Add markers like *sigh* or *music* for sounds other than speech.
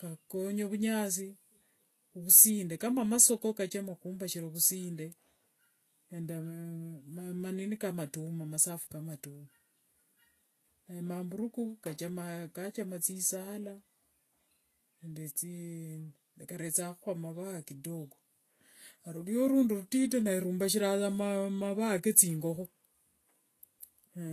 kakonya vunyasi ovusinde kama masogo kachama khumbashira masinde nde *hesitation* masafu kamatumwa, nemamburuku kachama thisala nikarethangakhomo mava kidogo, aya ruriwo rundi rutiti narwo rumbakhiranga saa mumavaa kethingokho,